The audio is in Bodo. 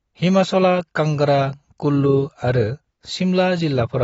हिमाचलहा कांगड़ा, कुल्लु आरो शिमला जिल्लाफोराव